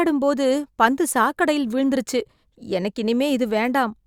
விளையாடும்போது பந்து சாக்கடையில் விழுந்துருச்சு எனக்கு இனிமே இது வேண்டாம்.